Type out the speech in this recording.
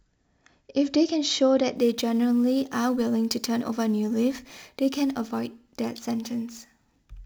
if they can show that they genuinely are willing to turn over a new leaf they can avoid that sentence